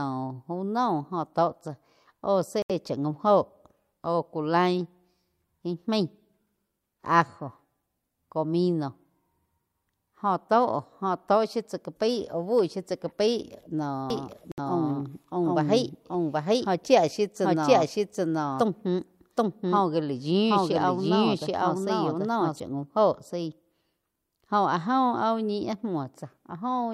noh úh noh jo tó cha óh zé chá gaum óho óh ku lain íh maig, ajo, comino, jo to jo tó shiu tsá ca pái úh bu shiu tsá ca pái noh aum-aum bá gaih óho chía shiu tsá noh taum múh joh gá la yiu shiu áh uh no do jo saí uh no cha gaum óho zaí óh áh oh áh úh ñi áh muo tsá áh óh uh